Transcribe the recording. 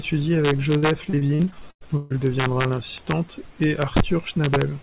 étudie avec Josef Lhévinne dont elle deviendra l'assistante et Artur Schnabel.